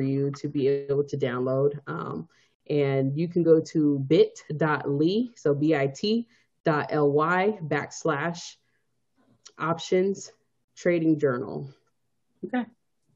you to be able to download. Um, and you can go to bit.ly, so bit.ly backslash options trading journal. Okay.